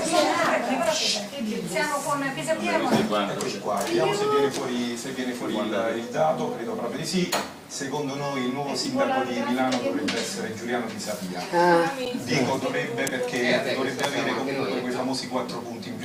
con Pisapiermo. Eccoci qua, vediamo se viene fuori, se viene fuori il, il dato, credo proprio di sì. Secondo noi il nuovo sindaco di Milano dovrebbe essere Giuliano Pisapia. Dico dovrebbe perché dovrebbe avere comunque quei famosi quattro punti